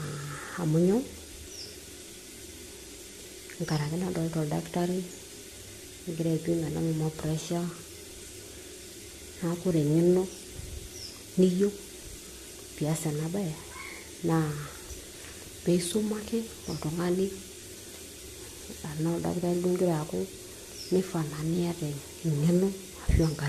uh, amu nyoo nkaraki nadolta oldakitari egira aipim ena mama pressure neeku ore eng'eno niyieu pias ena baye naa peisuma ake oltung'ani anaa oldakitari duo ingira aaku nifaa naa niyata eng'eno ashu